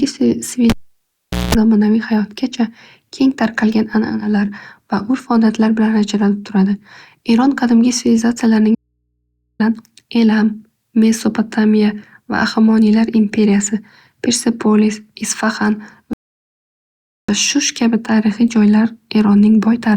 zamonaviy hayotgacha keng tarqalgan ananalar va urf odatlar bilan ajralib turadi. Eron qadimgi svilizatsiyalarning Masalan elam, mesopatamiya va ahamoniylar emperiyasi ersapolis, isfahan va shu kabi tarixiy joylar eronning boy